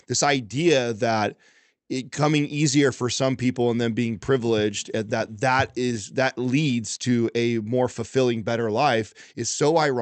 This idea that it coming easier for some people and then being privileged that that is that leads to a more fulfilling better life is so ironic